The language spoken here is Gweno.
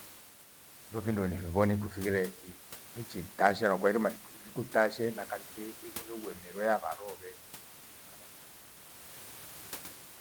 Ifo findo nivivoni kuthighire i- hichi tasharo kwairima ithi- thikutashe nakatithi ighu nungwe nerwea varo vengi kava mwaka ya vando tofauti tofauti